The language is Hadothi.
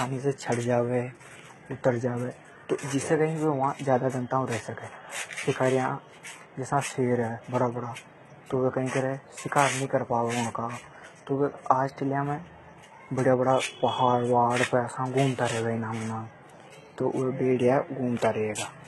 में जंगल में घूमता रेवे।